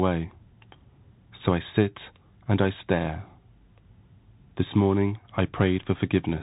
away. So I sit and I stare. This morning I prayed for forgiveness.